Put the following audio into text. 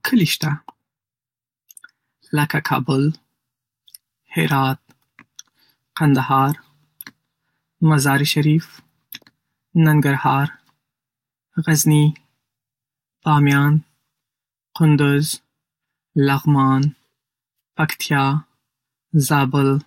کلی شته، لکه: کابل، هرات، کندهار، مزار شریف، ننګرهار، غزني، بامیان، کندز، لغمان، پکتیا، زابل،